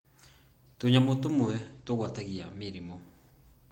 Tũnyamũ tũmwe tũgwatagia mĩrimũ.